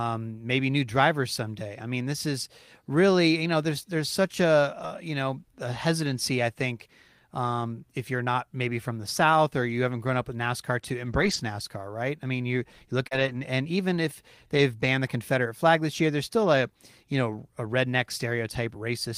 um, maybe new drivers someday. I mean, this is really, you know, there's there's such a, uh, you know a hesitancy I think um, if you're not maybe from the South or you haven't grown up with NASCAR to embrace NASCAR, right? I mean, you, you look at it, and, and even if they've banned the Confederate flag this year, there's still a you know a redneck stereotype, racist